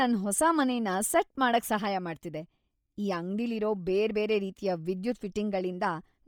ನನ್ ಹೊಸ ಮನೆನ ಸೆಟ್ ಮಾಡಕ್ ಸಹಾಯ ಮಾಡ್ತಿದೆ. ಈ ಅಂಗ್ಡಿಲಿರೋ ಬೇರ್ ಬೇರೆ ರೀತಿಯ ವಿದ್ಯುತ್ ಫಿಟ್ಟಿಂಗ್ಗಳಿಂದ್